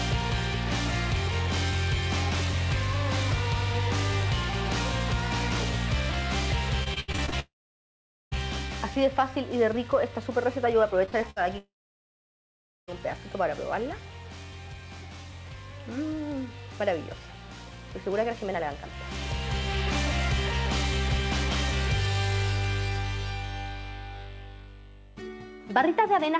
Así de fácil y de rico esta super receta. Yo voy a aprovechar esta de aquí un pedacito para probarla. Mm, maravillosa. Estoy segura que a la gemela le va a encantar. Barritas de avena